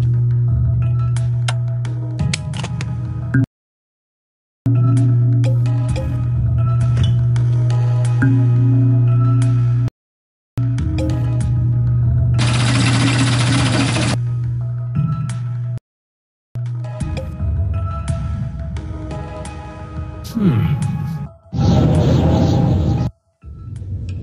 Hmm.